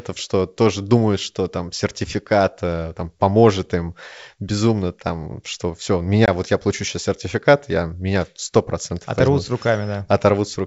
что тоже думают, что там сертификат э, там, поможет им безумно, там, что все, меня, вот я получу сейчас сертификат, я, меня 100% Оторвут возьмут. с руками, да. Оторвут с